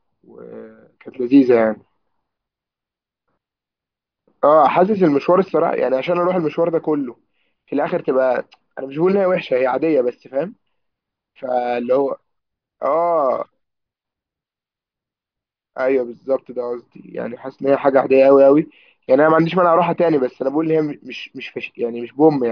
وكانت لذيذة يعني اه حاسس المشوار الصراحة يعني عشان اروح المشوار ده كله في الاخر تبقى انا مش بقول ان هي وحشة هي عادية بس فاهم فاللي هو اه ايوه بالظبط ده قصدي يعني حاسس ان هي حاجه عاديه قوي قوي يعني انا ما عنديش مانع اروحها تاني بس انا بقول ان هي مش مش فش يعني مش بوم